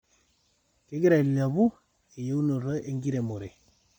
kegira ailepo eyeunoto enkiremore